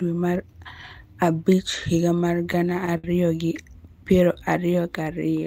dwe mar abich higa mar gana ariyo gi piero ariyo gi ariyo